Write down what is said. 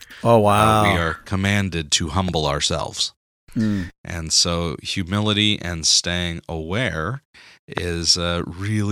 Oh, wow. Uh, we are commanded to humble ourselves. Mm. And so, humility and staying aware is uh, really